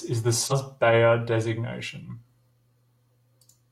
is the star's Bayer designation.